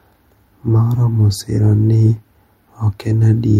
Ma oromo siro ni ok en adier